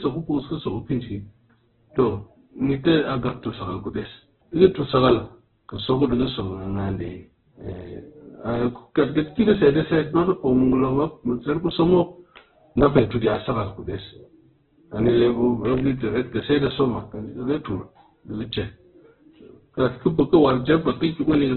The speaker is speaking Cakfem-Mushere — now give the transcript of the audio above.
so ku puus ku kɨjikin a pe prin so kat ka ti ki ki a